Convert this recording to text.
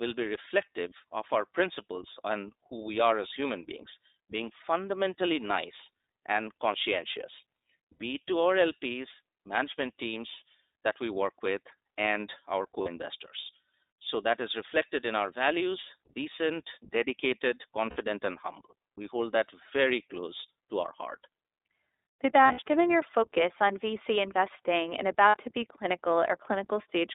will be reflective of our principles and who we are as human beings, being fundamentally nice and conscientious, be it to our LPs, management teams that we work with, and our co investors. So that is reflected in our values decent, dedicated, confident, and humble. We hold that very close to our heart. Bibhash, given your focus on VC investing and about to be clinical or clinical stage